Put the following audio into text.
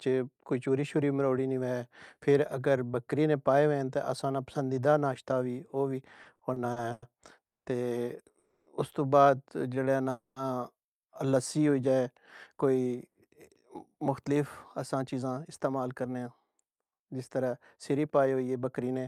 جی، کوئی چوری شوری مروڑی نی ہووے۔ پھر اگر بکری نے پائے ہون اس اڑا پسندیدہ ناشتہ وی او وی ہونا اے، تے اس دو بعد جیڑا اے نا کے کوئی لسی ہوئی جائے، کوئی مختلف اسساں چیزاں استعمال کرنے آں جس طراں سری پائے ہوئی گئے اے بکری نے